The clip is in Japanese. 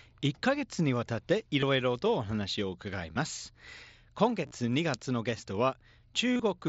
1ヶ月にわたっていろいろとお話を伺います今月2月のゲストは中国